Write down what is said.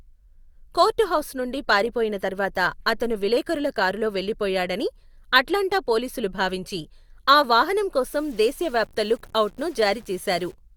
Court house నుండి పారిపోయిన తర్వాత అతను విలేఖరుల కారులో వెళ్లిపోయాడని అట్లాంటా పోలీసులు భావించి, ఆ వాహనం కోసం దేశవ్యాప్త లుక్ అవుట్ను జారీ చేశారు.